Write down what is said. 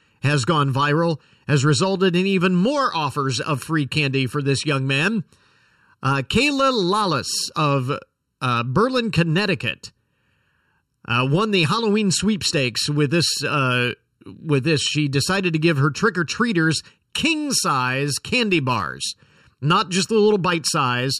has gone viral, has resulted in even more offers of free candy for this young man. Uh, Kayla Lawless of uh, Berlin, Connecticut, uh, won the Halloween sweepstakes with this. Uh, with this, she decided to give her trick or treaters king size candy bars. Not just the little bite size,